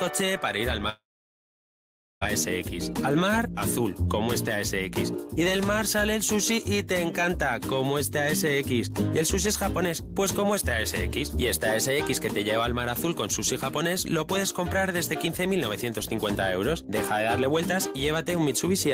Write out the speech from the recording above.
coche para ir al mar, ASX. Al mar, azul, como este ASX. Y del mar sale el sushi y te encanta, como este ASX. Y el sushi es japonés, pues como este ASX. Y este ASX que te lleva al mar azul con sushi japonés lo puedes comprar desde 15.950 euros. Deja de darle vueltas y llévate un Mitsubishi